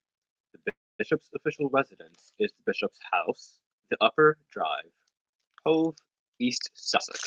The bishop's official residence is Bishop's House, The Upper Drive, Hove, East Sussex.